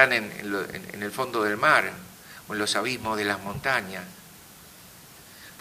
en, el fondo del mar o en los abismos de las montañas.